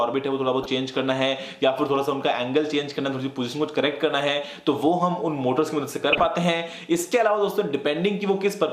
orbit है वो थोड़ा बहुत चेंज करना है या फिर थोड़ा सा उनका एंगल चेंज करना है थोड़ी पोजिशन को करेक्ट करना है तो वो हम उन मोटर्स की मदद से कर पाते हैं इसके अलावा दोस्तों डिपेंडिंग की वो किस